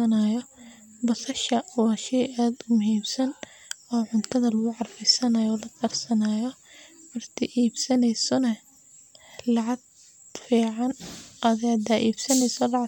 basasha wa shey ad u muhimsan oo cuntadha lagucarfisanayo oo lakarsanayo, marki ibsaneyso na lacag